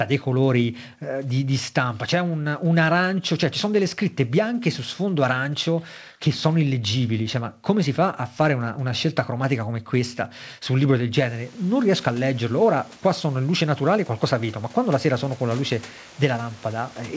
dei colori eh, di, di, stampa, c'è un, un, arancio, cioè ci sono delle scritte bianche su sfondo arancio che sono illeggibili, cioè, ma come si fa a fare una, una, scelta cromatica come questa su un libro del genere? Non riesco a leggerlo, ora qua sono in luce naturale, qualcosa vedo, ma quando la sera sono con la luce della lampada